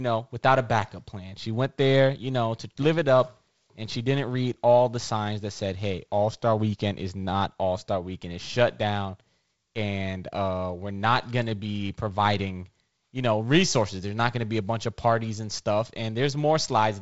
know, without a backup plan. She went there, you know, to live it up, and she didn't read all the signs that said, "Hey, All Star Weekend is not All Star Weekend. It's shut down, and uh, we're not gonna be providing." You know, resources. There's not going to be a bunch of parties and stuff. And there's more slides